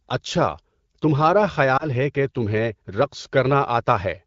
اچھا، تمہارا خیال ہے کہ تمہیں رقص کرنا آتا ہے!